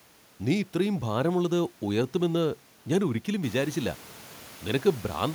നീ ഇത്രയും ഭാരമുള്ളത് ഉയർത്തുമെന്ന് ഞാൻ ഒരിക്കലും വിചാരിച്ചില്ല , നിനക്ക് ഭ്രാന്താണ്!